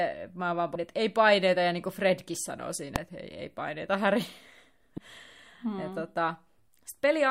mä vaan pohdin, että ei paineita, ja niin kuin Fredkin sanoo siinä että hei, ei paineita, Häri. Hmm. ja tota, sitten peli